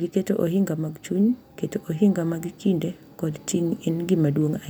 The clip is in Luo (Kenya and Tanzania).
gi keto ohinga mag chuny, keto ohinga mag kinde kod ting’ en gima duong’